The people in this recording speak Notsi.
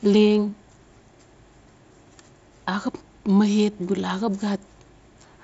leng axap maet bula axap gat